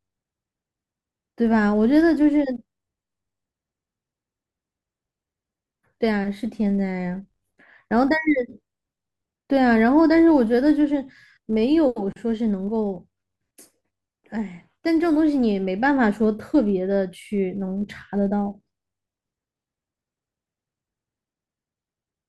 对吧？我觉得就是对啊，是天灾呀、然后但是对啊，然后但是我觉得就是没有说是能够，哎，但这种东西你也没办法说特别的去能查得到，